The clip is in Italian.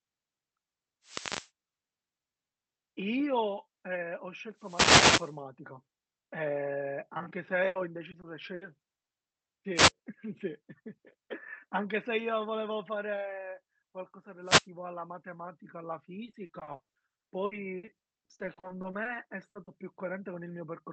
io eh, ho scelto ma- eh, informatica, Eh, anche se ero indeciso se scegliere. Sì, sì. Anche se io volevo fare qualcosa relativo alla matematica, alla fisica, poi secondo me è stato più coerente con il mio percorso